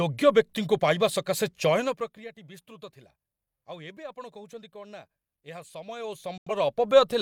ଯୋଗ୍ୟ ବ୍ୟକ୍ତିଙ୍କୁ ପାଇବା ସକାଶେ ଚୟନ ପ୍ରକ୍ରିୟାଟି ବିସ୍ତୃତ ଥିଲା, ଆଉ ଏବେ ଆପଣ କହୁଛନ୍ତି କ'ଣ ନା ଏହା ସମୟ ଓ ସମ୍ବଳର ଅପବ୍ୟୟ ଥିଲା।